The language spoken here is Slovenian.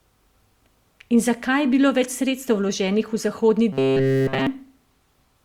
In zakaj je bilo več sredstev vloženih v zahodni del države?